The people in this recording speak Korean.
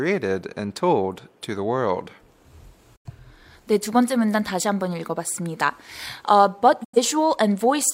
created and told to the world. 네, 두 번째 문단 다시 한번 읽어봤습니다. Uh, but visual and voice